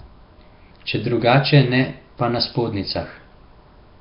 Če drugače ne, pa na spodnjicah.